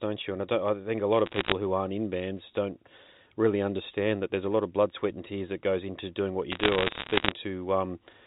don't you? And I, don't, I think a lot of people who aren't in bands don't really understand that there's a lot of blood, sweat, and tears that goes into doing what you do. I was speaking to um,